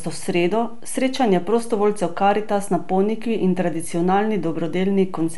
v sredo, srečanje prostovoljcev Karitas na Ponikvi in tradicionalni dobrodelni